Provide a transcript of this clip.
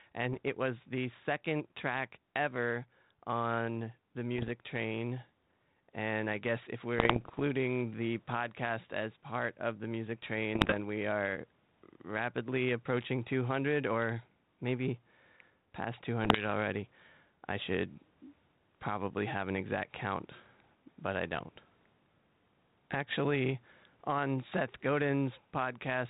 And it was the second track ever on the music train. And I guess if we're including the podcast as part of the music train, then we are rapidly approaching 200 or maybe past 200 already. I should probably have an exact count, but I don't actually on Seth Godin's podcast